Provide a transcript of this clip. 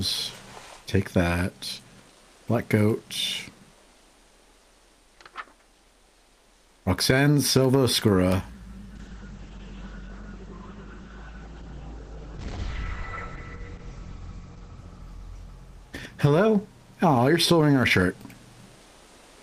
Take that. Black goat. Roxanne Silverskura. Hello? Oh, you're still wearing our shirt.